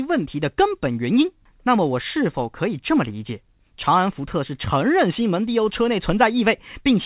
问题的根本原因。那么，我是否可以这么理解：长安福特是承认新蒙迪欧车内存在异味，并